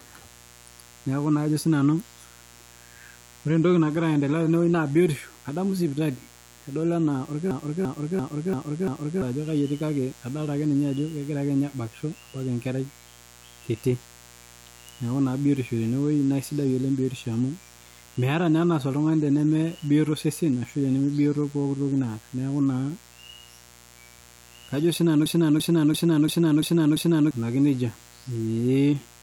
niaku ajo na sinanu, ore entoki nangira aendelea tene, na biotisho adamu sipitali, adol ena okitari nemayiolo, ajo kaji eti kake kadolta ajo kengira abakisho abak enkerai kiti, niaku biotisho tene weuji, na isidai oleng biotisho amu meeta na enas oltungani teneme bioto osesen ashu tenebioto pooki toki naata, niaku kajo na sinanu niaku naa ee.